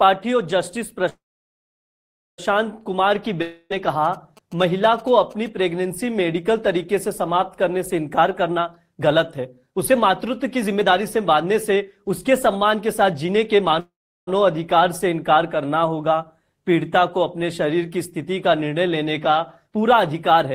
त्रिपाठी और जस्टिस प्रशांत कुमार की ने कहा महिला को अपनी प्रेगनेंसी मेडिकल तरीके से समाप्त करने से इनकार करना गलत है उसे मातृत्व की जिम्मेदारी से बांधने से उसके सम्मान के साथ जीने के मानव अधिकार से इनकार करना होगा पीड़िता को अपने शरीर की स्थिति का निर्णय लेने का पूरा अधिकार है